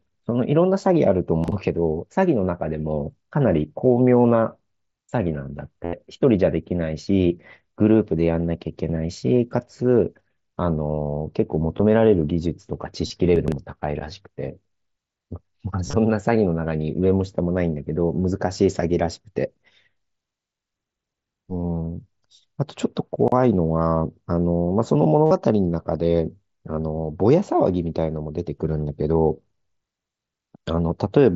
そのいろんな詐欺あると思うけど、詐欺の中でもかなり巧妙な詐欺なんだって。一人じゃできないし、グループでやんなきゃいけないし、かつ、あのー結構求められる技術とか知識レベルも高いらしくて、まあ、そんな詐欺の中に上も下もないんだけど、難しい詐欺らしくて。うんあとちょっと怖いのは、あの、まあ、その物語の中で、あの、ぼや騒ぎみたいのも出てくるんだけど、あの、例え